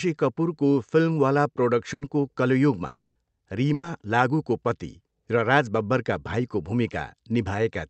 कपुरको फिल्मवाला प्रोडक्सनको कलयुगमा रिमा लागुको पति र राज बब्बरका भाइको भूमिका निभाएका